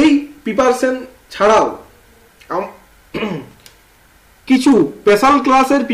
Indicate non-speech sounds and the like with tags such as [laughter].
এই প্রিপারেশন ছাড়াও [coughs] কিছু স্পেশাল ক্লাসের